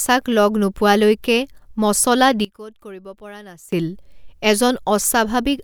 চাচাক লগ নোপোৱালৈকে মচলা ডিকোড কৰিব পৰা নাছিল, এজন অস্বাভাৱিক